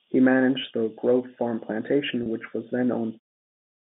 He managed the Grove Farm Plantation which was then owned by Hermann